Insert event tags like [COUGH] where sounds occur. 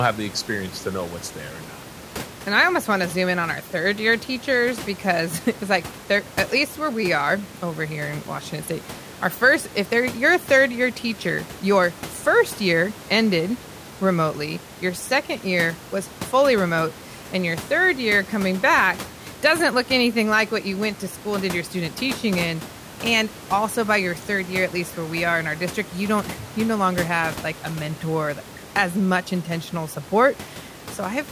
have the experience to know what's there or not. And I almost want to zoom in on our third year teachers because [LAUGHS] it was like they're at least where we are over here in Washington State. Our first, if they're your third year teacher, your first year ended remotely, your second year was fully remote, and your third year coming back doesn't look anything like what you went to school and did your student teaching in and also by your third year at least where we are in our district you don't you no longer have like a mentor as much intentional support so i have